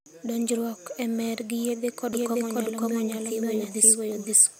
Donjruok e mer gi yedhe kod kong'o nyalo miyo nyathi weyo dhi skul.